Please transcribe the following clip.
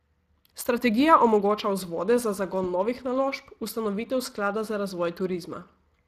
Strategija omogoča vzvode za zagon novih naložb, ustanovitev sklada za razvoj turizma.